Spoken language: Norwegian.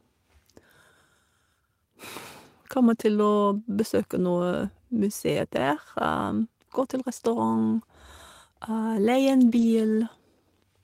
Kommer til å besøke noe museer der, gå til restaurant, leie en bil,